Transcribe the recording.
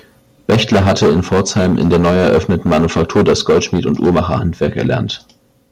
Bechtler hatte in Pforzheim in der neu eröffneten Manufaktur das Goldschmied und Uhrmacherhandwerk erlernt.